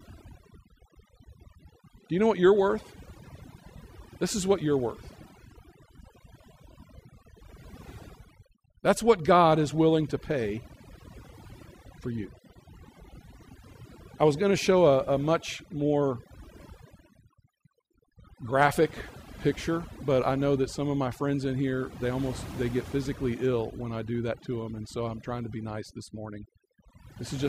Do you know what you're worth? This is what you're worth. That's what God is willing to pay for you. I was going to show a, a, much more graphic picture, but I know that some of my friends in here, they almost they get physically ill when I do that to them, and so I'm trying to be nice this morning. This is